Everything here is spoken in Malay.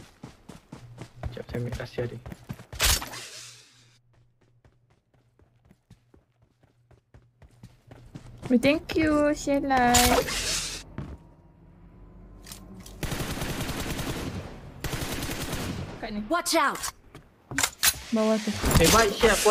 Sekejap saya ambil rahsia dia. Oh, thank you, Sheila. Kat ni. Watch out. Bawah tu. Eh, baik Sheila,